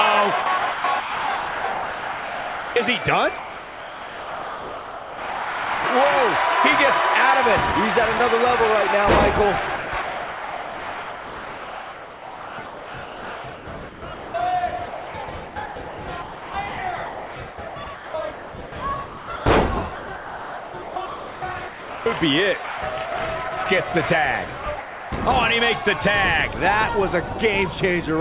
Uh-oh. Is he done? Whoa! He gets out of it. He's at another level right now, Michael. could be it. Gets the tag. Oh, and he makes the tag. That was a game changer